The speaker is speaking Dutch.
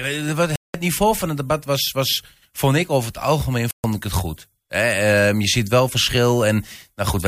het niveau van het debat was, was, vond ik over het algemeen vond ik het goed. Ehm, je ziet wel verschil. En nou goed, wij